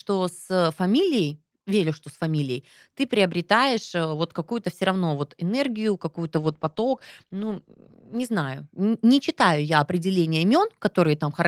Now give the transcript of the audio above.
что с фамилией верю, что с фамилией, ты приобретаешь э, вот какую-то все равно вот энергию, какую-то вот поток, ну, не знаю, не читаю я определения имен, которые там